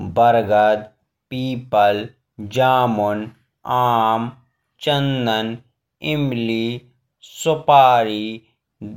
बरगद, पीपल, जामुन, आम, चंदन, इमली, सुपारी।